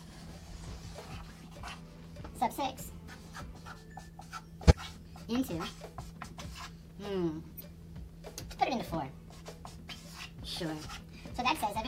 Sub 6. Into. Hmm. Let's put it into 4. Sure. So that says I've